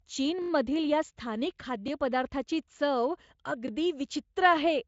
चीनमधील या स्थानिक खाद्यपदार्थाची चव अगदी विचित्र आहे.